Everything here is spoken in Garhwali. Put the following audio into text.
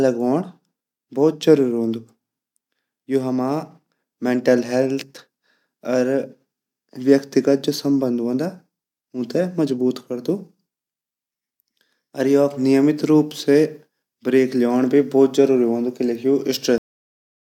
अलग वॉन्ड भोत ज़रूरी वोंदु यु हमा मेन्टल हेल्थ अर व्यक्तिगत जु समबन्ध वोन्दा उते मजबूत करदु अर योक नियमित रूप से ब्रेक ल्योन्ड भी भोत ज़रूरी वोंदु किलेकी उ स्ट्रेस